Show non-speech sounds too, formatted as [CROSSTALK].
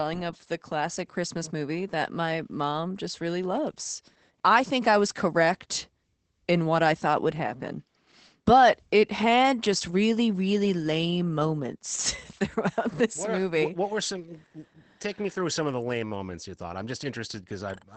of the classic Christmas movie that my mom just really loves. I think I was correct in what I thought would happen but it had just really, really lame moments [LAUGHS] throughout this what are, movie. What were some? Take me through some of the lame moments you thought. I'm just interested because I